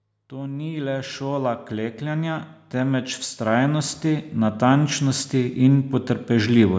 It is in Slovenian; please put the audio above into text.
To ni le šola klekljanja, temveč vztrajnosti, natančnosti in potrpežljivosti.